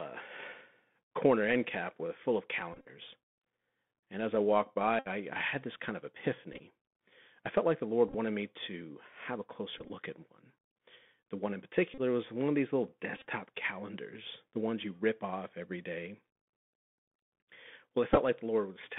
uh, corner end cap with full of calendars. And as I walked by, I, I had this kind of epiphany. I felt like the Lord wanted me to have a closer look at one. The one in particular was one of these little desktop calendars, the ones you rip off every day. Well, I felt like the Lord was